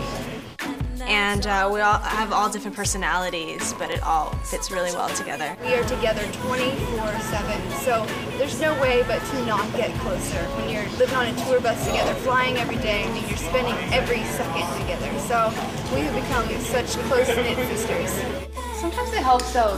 and uh, we all have all different personalities, but it all fits really well together. We are together 24-7, so there's no way but to not get closer. When you're living on a tour bus together, flying every day, and you're spending every second together. So we have become such close-knit sisters. Sometimes it helps though,